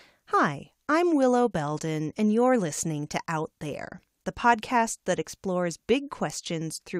Hi, I'm Willow Belden, and you're listening to Out There, the podcast that explores big questions through